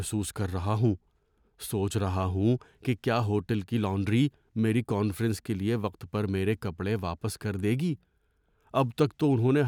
محسوس کر رہا ہوں، سوچ رہا ہوں کہ کیا ہوٹل کی لانڈری میری کانفرنس کے لیے وقت پر میرے کپڑے واپس کر دے گی۔ اب تک تو انہوں نے